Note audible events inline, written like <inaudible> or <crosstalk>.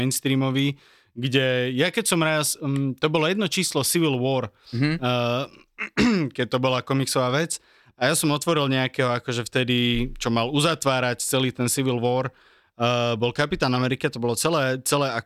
mainstreamový, kde ja keď som raz, um, to bolo jedno číslo Civil War, mm-hmm. uh, <clears throat> keď to bola komiksová vec, a ja som otvoril nejakého akože vtedy, čo mal uzatvárať celý ten Civil War, Uh, bol Kapitán Amerika, to bolo celé, celé akože